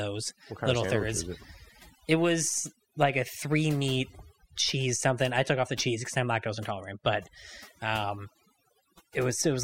those little of thirds. It? it? was like a three meat cheese something. I took off the cheese because I'm lactose intolerant, but um, it was it was